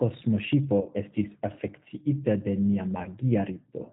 kosmoŝipo estis afekciita de nia magia rito.